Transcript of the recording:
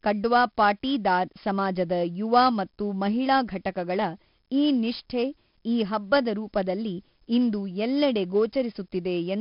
ಕಡ್ವಾ ಪಾಟೀದಾರ್ ಸಮಾಜದ ಯುವ ಮತ್ತು ಮಹಿಳಾ ಘಟಕಗಳ ಈ ನಿಷ್ಠೆ ಈ ಹಬ್ಬದ ರೂಪದಲ್ಲಿ ಇಂದು ಎಲ್ಲೆಡೆ ಗೋಚರಿಸುತ್ತಿದೆ